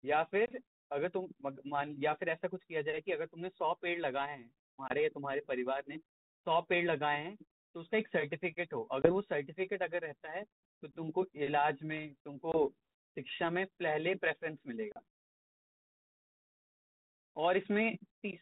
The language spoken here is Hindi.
या फिर अगर तुम मग- मान या फिर ऐसा कुछ किया जाए कि अगर तुमने सौ पेड़ लगाए हैं तुम्हारे या तुम्हारे परिवार ने सौ पेड़ लगाए हैं तो उसका एक सर्टिफिकेट हो अगर वो सर्टिफिकेट अगर रहता है तो तुमको इलाज में तुमको शिक्षा में पहले प्रेफरेंस मिलेगा और इसमें तीसरा